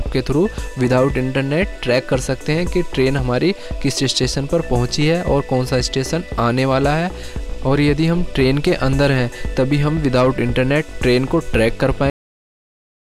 के through without internet track कर सकते हैं कि ट्रेन हमारी किस स्टेशन पर पहुंची है और कौन सा स्टेशन आने वाला है और यदि हम ट्रेन के अंदर हैं तभी हम विदाउट इंटरनेट ट्रेन को ट्रैक कर पाएंगे